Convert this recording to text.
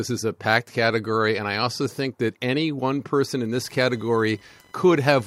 this is a packed category, and I also think that any one person in this category could have